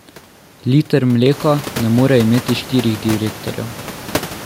Liter mleka ne more imeti štirih direktorjev.